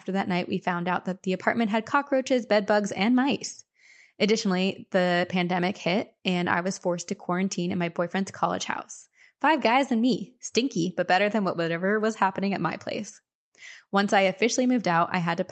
that night, we found out that the apartment had cockroaches, bedbugs, and mice. Additionally, the pandemic hit, and I was forced to quarantine in my boyfriend's college house. Five guys and me, stinky, but better than whatever was happening at my place. Once I officially moved out, I had to